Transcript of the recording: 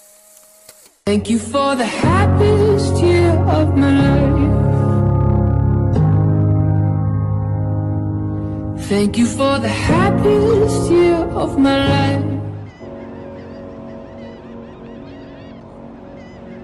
Thank you for the happiest year of my life. Thank you for the happiest year of my life.